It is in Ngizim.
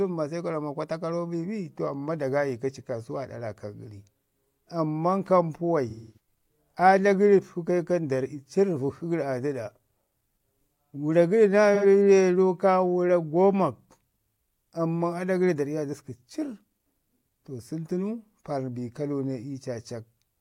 nən ba de kwa ramu ma kwata kara bibi, to amman daga ikoci kaasau aa ɗa raakan gəri. Amman kampuwai, aadla gəri təku kai kan darri tərr vəkshi gəri aa dəɗa. Wəra gəri wərau ka wəra gwamak amman aɗa gəri da rri aa dəsku cirr. To səj tənu pau bi kalau ne i caacak.